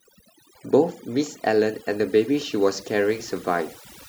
both miss Allen and the baby she was carrying survived